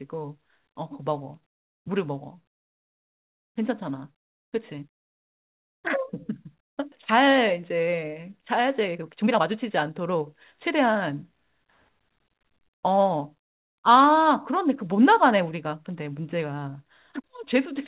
어 그거 먹어 물을 먹어 괜찮잖아 그치 잘 이제 자야지 그 좀비랑 마주치지 않도록 최대한 어 아 그런데 그 못 나가네 우리가 근데 문제가 죄수들이라